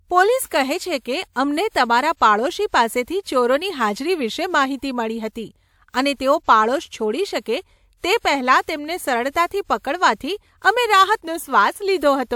Police કહે છે કે, અમને તમારા પાડોશી પાસેથી ચોરોની હાજરી વિશે માહિતી મળી હતી અને તેઓ પાડોશ છોડી શકે તે પહેલાં તેમને સરળતાથી પકડવાથી અમને રાહતનો શ્વાસ લીધો હતો.